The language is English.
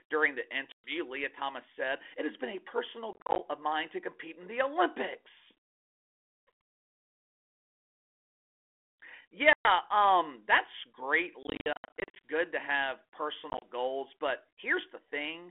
During the interview, Lia Thomas said, It has been a personal goal of mine to compete in the Olympics. Yeah, um, that's great, Lia. It's good to have personal goals, but here's the thing.